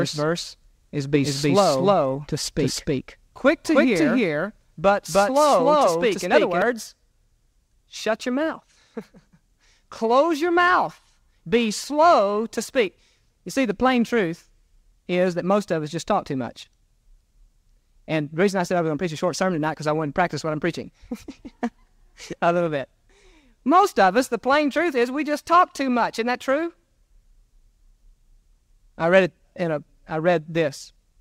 this verse is be slow to speak. Quick to hear, but slow to speak. In other words, shut your mouth. Close your mouth. Be slow to speak. You see, the plain truth is that most of us just talk too much. And the reason I said I was going to preach a short sermon tonight because I would to practice what I'm preaching a little bit. Most of us, the plain truth is we just talk too much. Isn't that true? I read it in a I read this.